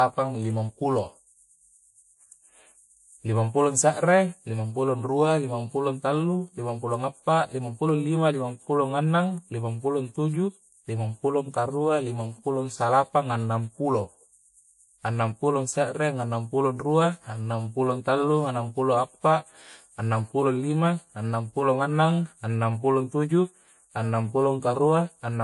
salapang limang pulo limang pulo se're limang pulong ruang limang pulo tallu limang pulong ngappa limang pulong lima limang pulong ngannang limang pulong ntuju limang pulong karua limang pulong salapang ngannang pulo annang pulong se're ngannang pulo ruang annang pulo tallu annang pulong appa annang pulo lima annang pulo ngannang annang pulo tuju annang pulo karua annang